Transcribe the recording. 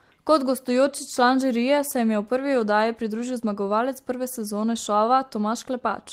Kot gostujoči član žirije se jim je v prvi oddaji pridružil zmagovalec prve sezone šova Tomaž Klepač.